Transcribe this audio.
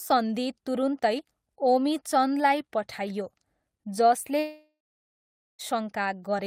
सन्धि तुरुन्तै ओमिचन्दलाई पठाइयो, जसले शङ्का